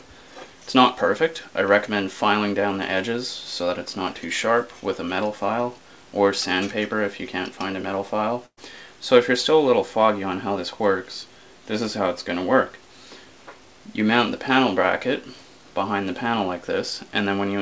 it's not perfect. I recommend filing down the edges so that it's not too sharp with a metal file or sandpaper if you can't find a metal file. So if you're still a little foggy on how this works, this is how it's going to work. You mount the panel bracket behind the panel like this, and then when you